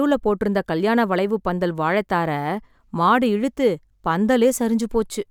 தெருல போட்ருந்த கல்யாண வளைவுப் பந்தல் வாழைத் தார மாடு இழுத்து பந்தலே சரிஞ்சு போச்சு.